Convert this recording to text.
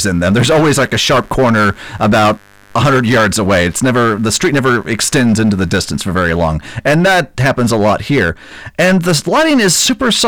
in them there's always like a sharp corner about 100 yards away. It's never, the street never extends into the distance for very long. And that happens a lot here. And the lighting is super soft,